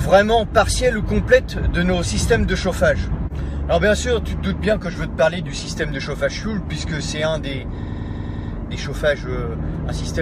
vraiment partielle ou complète de nos systèmes de chauffage Alors bien sûr, tu te doutes bien que je veux te parler du système de chauffage fuel, puisque c'est un des, chauffages, euh, un système